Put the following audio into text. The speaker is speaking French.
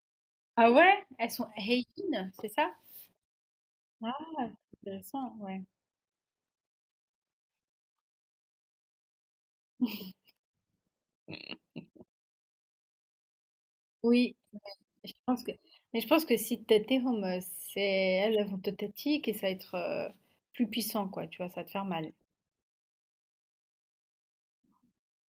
Ah ouais? Elles sont hygiène, c'est ça? Ah, c'est intéressant, ouais. Oui, mais je pense que, mais je pense que si Tetehome, euh, c'est elles, elles vont te tati et ça va être euh, plus puissant, quoi, tu vois, ça va te faire mal.